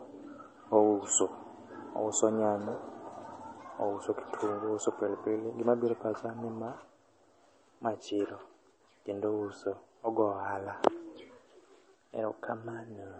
ouso, ouso nyanya ,ouso kitungu, ouso pilipili. Gima biro e pacha ni ma ,ma chiro kendo ouso, ogo ohala. Erokamano